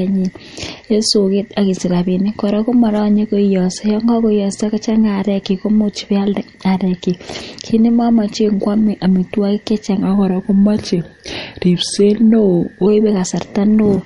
ndonyoo inyoruu rapisheek chechang kiit agenge nemamageen ko yachei keriip akoi ak sait ak